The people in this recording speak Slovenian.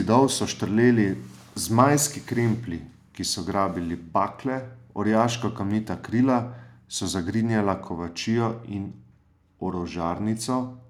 zidov so štrleli zmajski kremplji, ki so grabili bakle, orjaška kamnita krila so zagrinjala kovačijo in orožarnico,